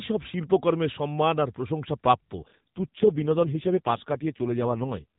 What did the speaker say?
এইসব শিল্পকর্মের সম্মান আর প্রশংসা প্রাপ্য, তুচ্ছ বিনোদন হিসেবে পাশ কাটিয়ে চলে যাওয়া নয়।